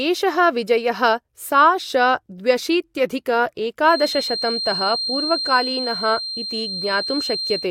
एषः विजयः सा.श द्व्यशीत्यधिक एकादशशतं तः पूर्वकालीनः इति ज्ञातुं शक्यते,